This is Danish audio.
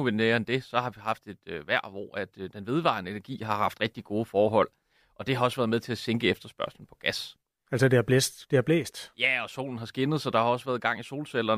mere end det, så har vi haft et øh, vejr, hvor at, øh, den vedvarende energi har haft rigtig gode forhold. Og det har også været med til at sænke efterspørgselen på gas. Altså det har blæst? Det har blæst. Ja, og solen har skinnet, så der har også været gang i solcellerne,